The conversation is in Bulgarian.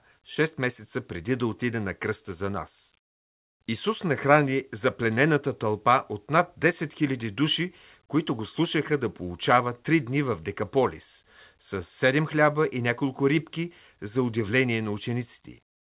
6 месеца преди да отиде на кръста за нас. Исус нахрани запленената тълпа от над 10 000 души, които го слушаха да получава три дни в Декаполис, с 7 хляба и няколко рибки за удивление на учениците.